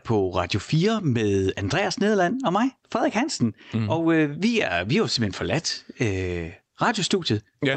på Radio 4 med Andreas Nederland og mig, Frederik Hansen. Mm. Og øh, vi, er, vi er simpelthen forladt øh, radiostudiet, ja.